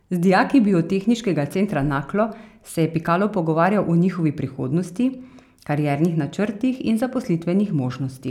Z dijaki Biotehniškega centra Naklo se je Pikalo pogovarjal o njihovi prihodnosti, kariernih načrtih in zaposlitvenih možnostih.